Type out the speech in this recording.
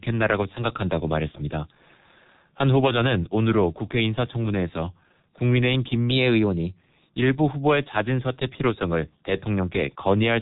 않겠나라고 생각한다고 말했습니다. 한 후보자는 오늘로 국회 인사청문회에서 국민의힘 김미애 의원이 일부 후보의 자진 사퇴 필요성을 대통령께 건의할